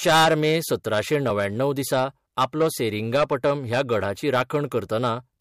चार मे सतराशें णव्याण्णव दिसा आपलो सेरिंगापटम ह्या गढाची राखण करतना